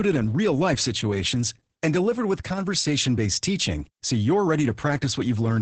in real-life situations, and delivered with conversation-based teaching so you're ready to practice what you've learned